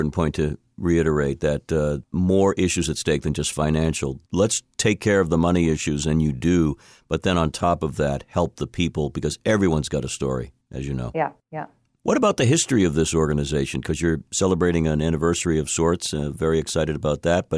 point to reiterate that uh, more issues at stake than just financial. Let's take care of the money issues, and you do, but then on top of that, help the people because everyone's got a story, as you know. Yeah, yeah. What about the history of this organization? Because you're celebrating an anniversary of sorts, uh, very excited about that. But